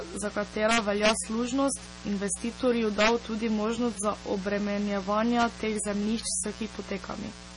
za katera velja služnost, investitorju dal tudi možnost za obremenjevanja teh zemljišč s hipotekami.